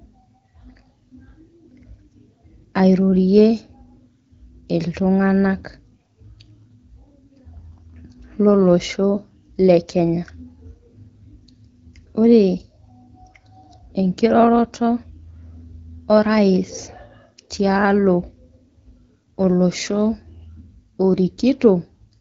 airorie iltung'anak lolosho le Kenya. Ore enkiroroto orais tiaalo olosho orikito